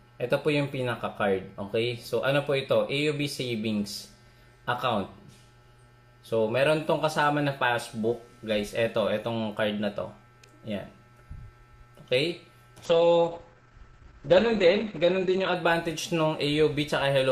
Ito po yung pinaka-card. Okay? So, ano po ito? AUB Savings Account. So, meron tong kasama na passbook. Guys, eto. Etong card na to. Yan. Okay? So, Ganun din, ganun din yung advantage nung AUB tsaka Hello